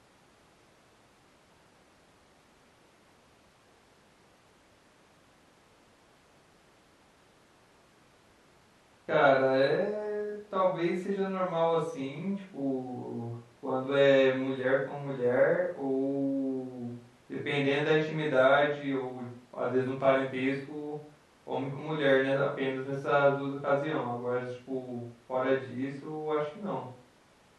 Cara, é talvez seja normal assim, tipo, quando é mulher com mulher, ou dependendo da intimidade, ou às vezes um parentesco, homem com mulher, né? Apenas nessas duas ocasiões. Agora, tipo, fora disso, acho que não.